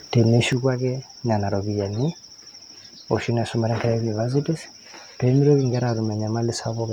teneshuku ake nena ropiyani oshi naisumare inkera e CS[Universities]CS peyie meitoki inkera aatum enyamali sapuk